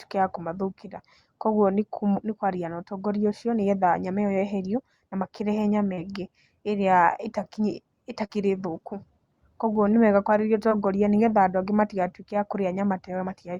ya kũmathũkĩra. Kuũguo nĩ kwaria na ũtongoria ũcio nĩ getha nyama ĩyo yeherio na makĩrehe nyama ĩngĩ ĩrĩa ĩtakĩrĩ thũku. Kuũguo nĩ wega kwarĩria ũtongoria nĩ getha andũ angĩ matigatuĩke a kũrĩa nyama ta ĩyo na matigagĩtuĩke